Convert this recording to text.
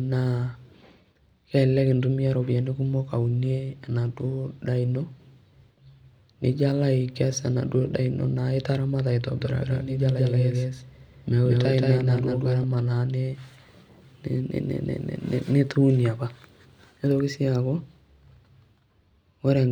naa kelelek intumia iropiyiani kumok aunie enaduo daa ino, nijo alo aikes enaduo daa ino naa itaramata aitobiraki nijo alo aikes mitai naa naduo nena nituunie opa. Nitoki sii aaku ore